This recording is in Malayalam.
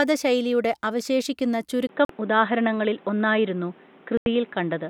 ശൈലിയുടെ അവശേഷിക്കുന്ന ചുരുക്കം ഉദാഹരണങ്ങളിൽ ഒന്നായിരുന്നു കൃതിയിൽ കണ്ടത്